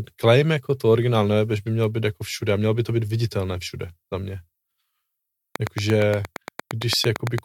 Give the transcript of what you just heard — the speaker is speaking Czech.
claim jako to originálné Webeš by měl být jako všude a mělo by to být viditelné všude za mě. Jakože když si jakoby